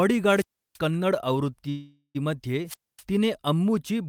बॉडीगार्डच्या कन्नड आवृत्तीमध्ये तिने अम्मूची